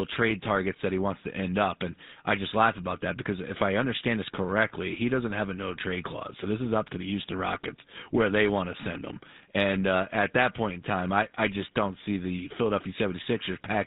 trade targets that he wants to end up. And I just laugh about that because if I understand this correctly, he doesn't have a no trade clause. So this is up to the Houston Rockets where they want to send him. And uh, at that point in time, I, I just don't see the Philadelphia 76ers